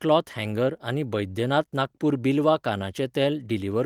cloth हँगर आनी बैद्यनाथ नागपूर बिलवा कानाचें तेल डिलिव्हर